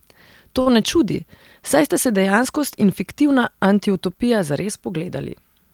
To ne čudi, saj sta se dejanskost in fiktivna antiutopija zares spogledali.